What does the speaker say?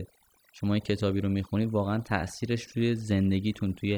شما یه کتابی رو میخونید واقعا تاثیرش توی زندگیتون توی